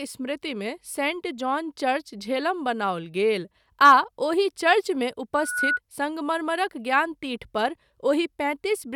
स्मृतिमे Saint John church Jhelum बनओल गेल आ ओहि चर्चमे उपस्थित सङ्गमरमरक ज्ञानतीठपर ओहि पैतिस